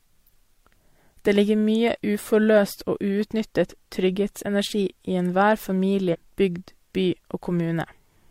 Det ligger mye uforløst og uutnyttet trygghetsenergi i enhver familie, bygd, by og kommune.